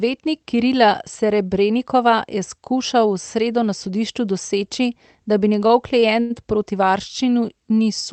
Odvetnik Kirila Serebrenikova je skušal v sredo na sodišču doseči, da bi njegov klient proti varščini